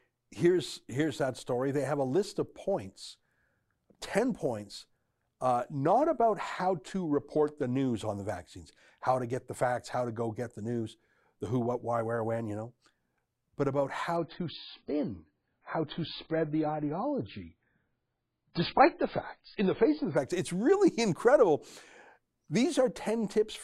Here's, here's that story. They have a list of points, 10 points, uh, not about how to report the news on the vaccines, how to get the facts, how to go get the news, the who, what, why, where, when, you know, but about how to spin, how to spread the ideology, despite the facts, in the face of the facts. It's really incredible. These are 10 tips for